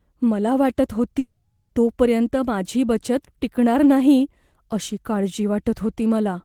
मला वाटत होती तोपर्यंत माझी बचत टिकणार नाही अशी काळजी वाटत होती मला.